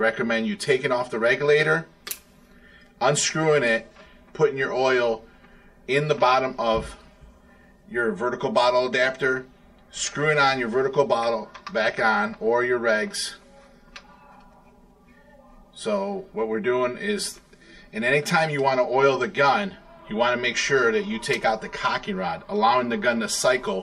recommend you taking off the regulator, unscrewing it, putting your oil in the bottom of your vertical bottle adapter, screwing on your vertical bottle back on or your regs. So what we're doing is, and anytime you want to oil the gun, you want to make sure that you take out the cocking rod, allowing the gun to cycle,